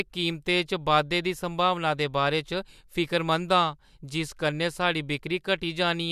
कीमतें च बाद्धे दी संभावना दे बारे च फिकरमंद आं जिस कन्नै साढ़ी बिक्करी घटी जानी